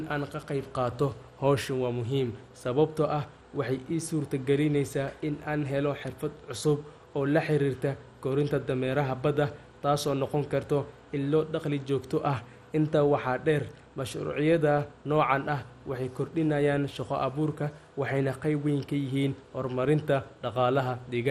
aan kaqeeb qaato hawshaan wa muhiim sababto ah waxey ii surta galineysaa in aan heelo xirfad cusub oo la xarirta Korinta dameraha badaa taso noon karto in lo dhaqli jogta ah intaa waxa dheer mashruuc Yada noocan ah waxey kordinayan shaqa abuurka waxey na qeeb Wayn kayahiin hormarinta dhaqalaha